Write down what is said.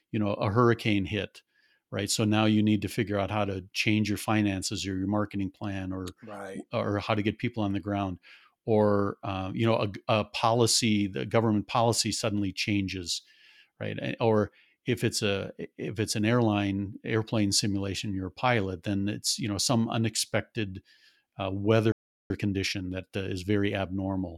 you know, a hurricane hit, right? So now you need to figure out how to change your finances or your marketing plan, or right. or how to get people on the ground, or uh, you know, a, a, policy, the government policy suddenly changes, right? Or if it's a if it's an airline airplane simulation, you're a pilot, then it's you know some unexpected uh, weather condition that uh, is very abnormal.